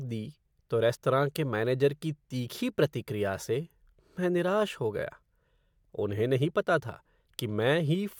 दी तो रेस्तरां के मैनेजर की तीखी प्रतिक्रिया से मैं निराश हो गया। उन्हें नहीं पता था कि मैं ही